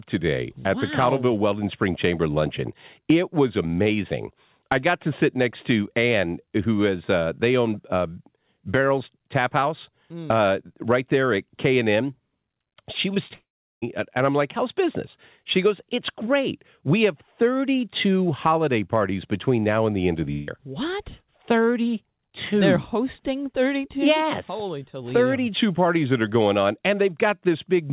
today at wow. the Cottleville Weldon Spring Chamber luncheon. It was amazing. I got to sit next to Ann, who is uh, they own uh, Barrels Tap House mm. uh, right there at K and M. She was me, and I'm like, "How's business?" She goes, "It's great. We have 32 holiday parties between now and the end of the year." What? 30 32. They're hosting 32? Yes. Holy Toledo. 32 parties that are going on. And they've got this big